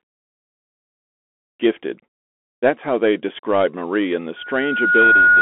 Gifted. That's how they describe Marie and the strange abilities that